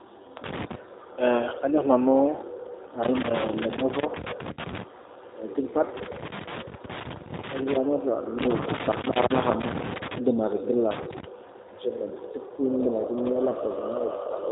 Eh kaanyor nanu aina eh Lenovo oo t pad ore oshi paanyor nanu tpad naa kaanyor amu, idim atigila meshomo 370 nidim atigila peetumoki aitumia laptop ino